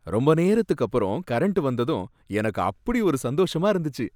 ரொம்ப நேரத்துக்கு அப்பறம் கரண்ட் வந்ததும் எனக்கு அப்பிடி ஒரு சந்தோஷமா இருந்துச்சி.